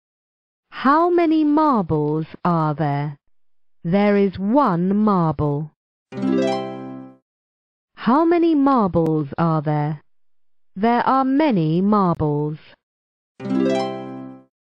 How many marbles are there? There is one marble. How many marbles are there? There are many marbles.